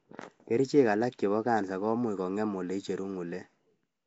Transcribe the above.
Kerchek alak chepo kansa komuch kong'en oleinemu ng'ulek